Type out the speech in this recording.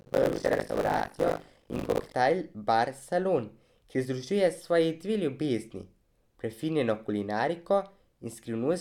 odprl še restavracijo in koktajl bar Salon, kjer združuje svoji dve ljubezni, prefinjeno kulinariko in skrivnostno